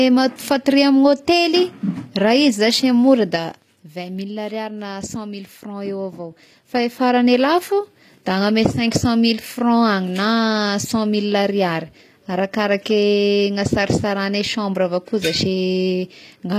ma- fatoria amign'ny hôtely raha izy zashy mora da vingt mille ariary na cent mille franc eo avao, fa eh faragny e lafo da agny amin'ny cinq cent mille franc agny na cent mille ariary arakarake ny hasarasarane chambre avao koa zashy ny